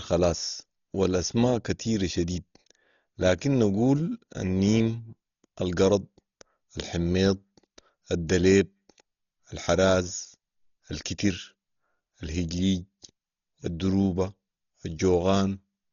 خلاص والاسماء كتيره شديد لكن نقول النيم ،القرض ،الحميض ،الدليب ،الحراز ، الكتر، الهجليج ،الدروبا، الجوغان،